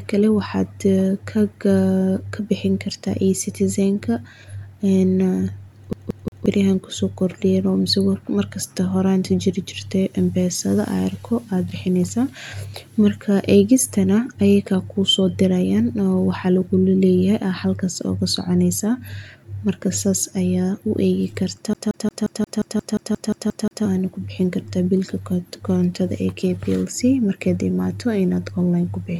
tedakale waxaa kabihinkarta e- citizen ka een bariyaha kisokordiyen mise markasta horanka jiri jirte m-pesa aad bihineysa, marka egistana ayaga kusodirayan oo waxa lagulaleyahay sidhas ayay kusoconeysa, marka sas aya uegi karta ana kubihini karta bill kplc inad online kubihiso.